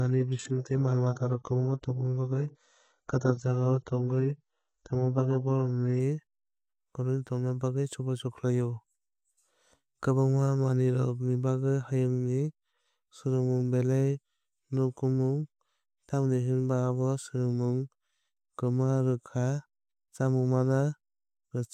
manmani bisingtwi mal matarokno kwthang tongna bagwi kwtal jagao tongna bagwi bohrokni kwrwngwi tongna bagwi chubachu khlaio. Kwbangma manwirokni bagwi haiyuyng swrwngmung belai nangkukmung tamni hwnba abo swrwngmungno kwma rwkha chamung mana